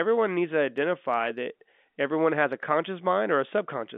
everyone needs to identify that everyone has a conscious mind or a subconscious